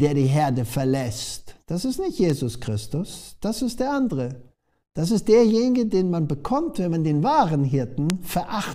der die Herde verlässt. Das ist nicht Jesus Christus, das ist der andere. Das ist derjenige, den man bekommt, wenn man den wahren Hirten verachtet